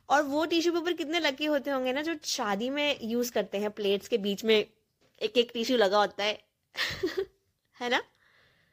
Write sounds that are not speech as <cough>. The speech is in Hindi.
और वो टिश्यू पेपर कितने लकी होते होंगे ना जो शादी में यूज करते हैं प्लेट्स के बीच में एक एक टिश्यू लगा होता है <laughs> है ना